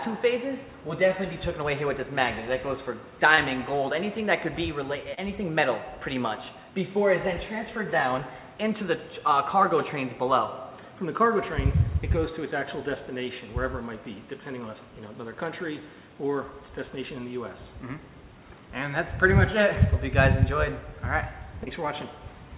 two phases will definitely be taken away here with this magnet. That goes for diamond, gold, anything that could be related, anything metal, pretty much, before it is then transferred down into the uh, cargo trains below. From the cargo train, it goes to its actual destination, wherever it might be, depending on you know, another country or its destination in the U.S. Mm -hmm. And that's pretty much it. Hope you guys enjoyed. All right. Thanks for watching.